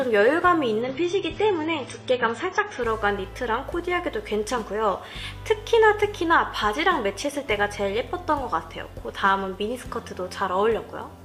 좀 여유감이 있는 핏이기 때문에 두께감 살짝 들어간 니트랑 코디하기도 괜찮고요. 특히나 특히나 바지랑 매치했을 때가 제일 예뻤던 것 같아요. 그 다음은 미니스커트도 잘 어울렸고요.